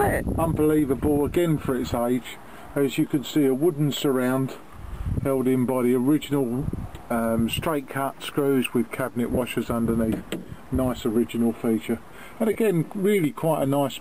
it? unbelievable again for its age as you can see a wooden surround held in by the original um, straight cut screws with cabinet washers underneath nice original feature and again really quite a nice